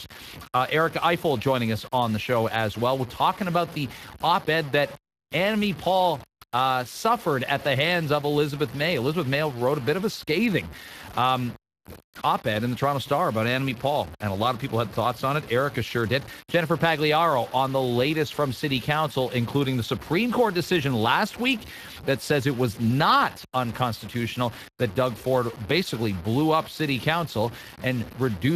Uh, Erica Ifill joining us on the show as well. We're talking about the op ed that Annamie Paul uh, suffered at the hands of Elizabeth May. Elizabeth May wrote a bit of a scathing um, op ed in the Toronto Star about Annamie Paul, and a lot of people had thoughts on it. Erica sure did. Jennifer Pagliaro on the latest from City Council, including the Supreme Court decision last week that says it was not unconstitutional that Doug Ford basically blew up city council and reduced